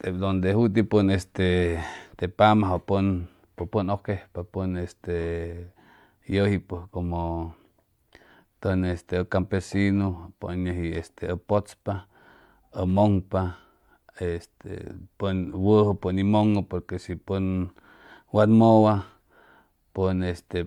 tep donde juti pʉn este te pamajʉ pʉn pʉj pʉn ʉcjejpa pʉn este yʉji pʉj como tʉn este ʉ campesinu pʉñʉji este ʉ pʉchpa ʉ mʉŋpa este pʉn wʉjʉ pʉn hʉy mʉŋʉ porque shi pʉn wat mʉwa pʉn este